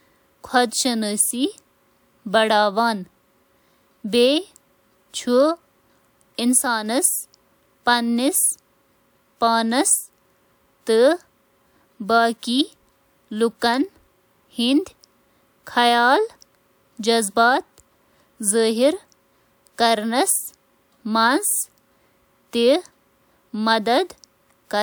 کم کرُن، بہتر